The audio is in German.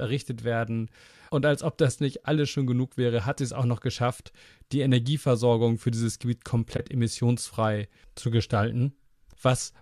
errichtet werden. Und als ob das nicht alles schon genug wäre, hat sie es auch noch geschafft, die Energieversorgung für dieses Gebiet komplett emissionsfrei zu gestalten. Was